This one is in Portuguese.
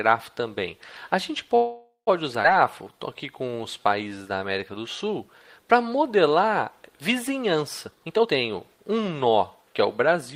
grafo também. A gente pode usar grafo, estou aqui com os países da América do Sul, para modelar vizinhança. Então eu tenho um nó que é o Brasil,